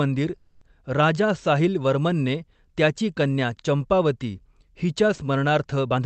मंदिर राजा साहिल वर्मनने त्याची कन्या चंपावती हिच्या स्मरणार्थ बांधले